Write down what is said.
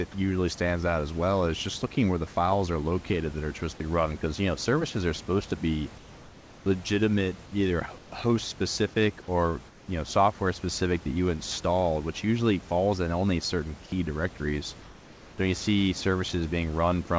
that usually stands out as well is just looking where the files are located that are supposed to be run because you know services are supposed to be legitimate, either host specific or you know software specific that you install, which usually falls in only certain key directories. So you see services being run from